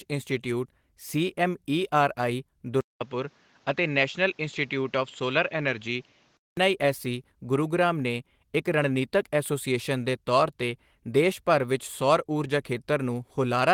institute CMERI, Durgapur ਅਤੇ national institute of solar energy NISE, Gurugram ਨੇ ਇੱਕ ਰਣਨੀਤਕ ਐਸੋਸੀਏਸ਼ਨ ਦੇ ਤੌਰ ਤੇ ਦੇਸ਼ ਭਰ ਵਿੱਚ ਸੌਰ ਊਰਜਾ ਖੇਤਰ ਨੂੰ ਹੁਲਾਰਾ